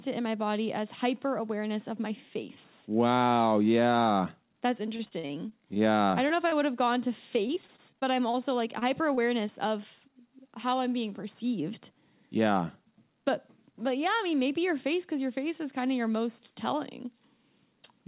it in my body as hyper awareness of my face. Wow. Yeah. That's interesting. Yeah. I don't know if I would have gone to face, but I'm also like hyper awareness of how I'm being perceived. Yeah but yeah, I mean, maybe your face because your face is kind of your most telling.